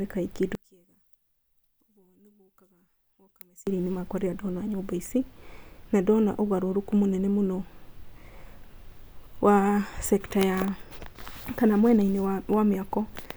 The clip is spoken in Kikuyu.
ĩ kĩndũ kĩega. Ũguo nĩguo ũkaga meciria-inĩ makwa rĩrĩa ndona nyũmba ici na ndona ũgarũrũku mũnene mũno wa sector ya kana mwena-inĩ wa mĩako